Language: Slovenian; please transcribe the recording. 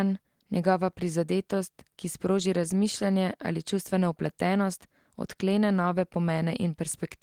njegova prizadetost, ki sproži razmišljanje ali čustveno vpletenost, odklene nove pomene in perspektive.